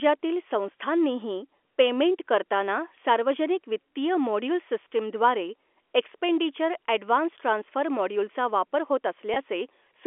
राज्यातील संस्थांनीही, पेमेंट करतांना सार्वजनिक वित्तीय मोड्यूल सिस्टीम द्वारे एकसपेंडीचर ऐडवान्स ट्रान्सफर मोड्यूलचा वापर होत असल्याचे